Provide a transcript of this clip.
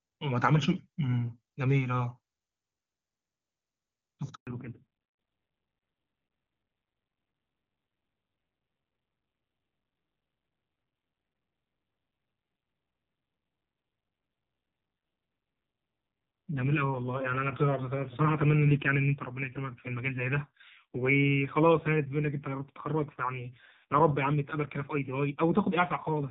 وما تعملش جميل اه سوفت وير وكده جميل أوي والله يعني أنا بصراحة بصراحة بصراحة أتمنى ليك يعني إن أنت ربنا يكرمك في المجال زي ده وخلاص يعني بما إنك أنت قربت تتخرج فيعني يا رب يا عم تقابل كده في أي تي أي أو تاخد إعفاء خالص